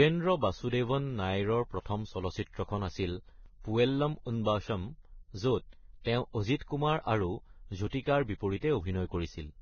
যুগেন্দ্ৰ বাসুদেৱন নাইৰৰ প্ৰথম চলচ্চিত্ৰখন আছিল পুৱেল্লম উন বসম, য'ত তেওঁ অজিত কুমাৰ আৰু জ্যোতিকাৰ বিপৰীতে অভিনয় কৰিছিল।